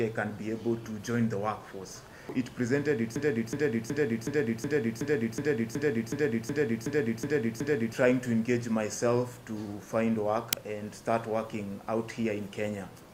I can be able to join the workforce. it presented itself trying to engage myself to find work and start working out here in Kenya.